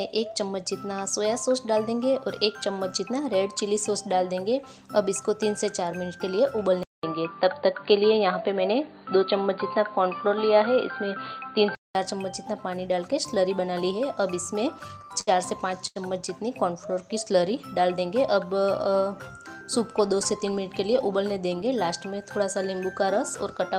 एक चम्मच जितना सोया सॉस डाल देंगे और एक चम्मच जितना रेड चिली सॉस डाल देंगे अब इसको तीन से चार मिनट के लिए उबलने देंगे तब तक के लिए यहाँ पे मैंने दो चम्मच जितना कॉर्नफ्लोर लिया है इसमें तीन से चार चम्मच जितना पानी डाल के स्लरी बना ली है अब इसमें चार से पाँच चम्मच जितनी कॉर्नफ्लोर की स्लरी डाल देंगे अब सूप को दो से तीन मिनट के लिए उबलने देंगे लास्ट में थोड़ा सा नींबू का रस और कटा